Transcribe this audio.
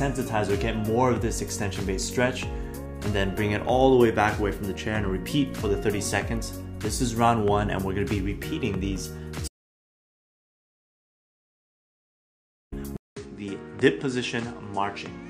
sensitize or get more of this extension based stretch, and then bring it all the way back away from the chair and repeat for the 30 seconds this is round one and we're gonna be repeating these with the dip position marching.